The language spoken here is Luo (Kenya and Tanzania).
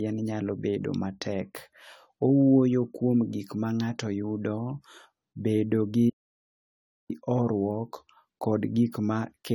yien nyalo bedo matek. Owuoyo kuom gik mang'ato yudo, bedo gi horuok kod gik ma